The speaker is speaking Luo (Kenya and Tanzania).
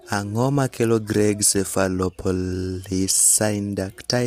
Ang'o makelo Greig cephalopolysyndactyly